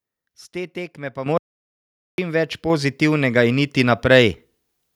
S te tekme pa čim več pozitivnega in iti naprej.